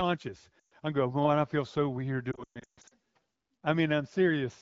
conscious. I'm going, "Well, I feel so weird doing this. I mean, I'm serious.